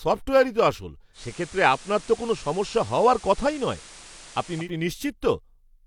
সফ্টওয়্যারই তো আসল, সে ক্ষেত্রে আপনার তো কোনও সমস্যা হওয়ার কথাই নয়। আপনি নিশ্চিত তো?